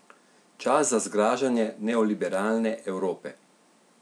Čas za zgražanje neoliberalne Evrope?